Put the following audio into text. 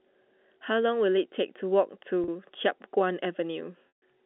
how long will it take to walk to Chiap Guan Avenue